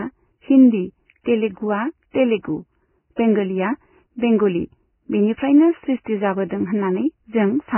हिन्दी तेलेगुआ तेलेगु बेंगलिया बेंगलि बिनिफ्रायनो सृष्टि जाबोदों होननानै जों सानो।